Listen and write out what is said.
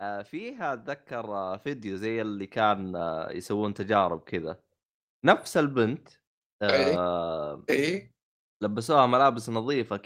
آه، فيه اتذكر آه، فيديو زي اللي كان آه، يسوون تجارب كذا نفس البنت اي إيه. لبسوها ملابس نظيفه